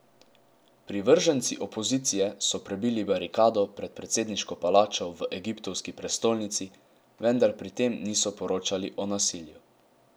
Privrženci opozicije so prebili barikado pred predsedniško palačo v egiptovski prestolnici, vendar pri tem niso poročali o nasilju.